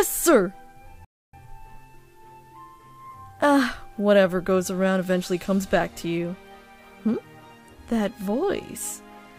sir! Ah, whatever goes around eventually comes back to you that voice.